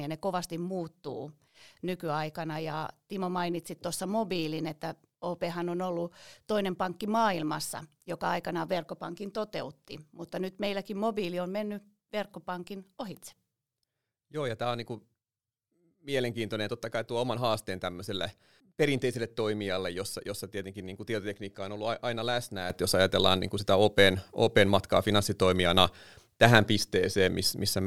ja ne kovasti muuttuu nykyaikana. Ja Timo mainitsi tuossa mobiilin, että OP on ollut toinen pankki maailmassa, joka aikanaan verkkopankin toteutti, mutta nyt meilläkin mobiili on mennyt verkkopankin ohitse. Joo, ja tämä on niinku mielenkiintoinen ja totta kai tuo oman haasteen tämmöiselle perinteiselle toimijalle, jossa, jossa tietenkin niin kuin tietotekniikka on ollut aina läsnä, että jos ajatellaan niin kuin sitä Open, Open matkaa finanssitoimijana tähän pisteeseen, miss, missä